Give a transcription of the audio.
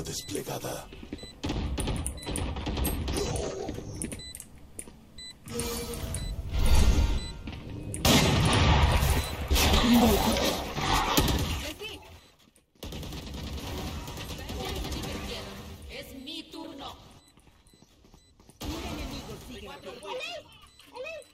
desplegada. ¡Aquí! Ya ¡Es mi turno! Un enemigo sigue. ¡Cuatro, cuatro! ale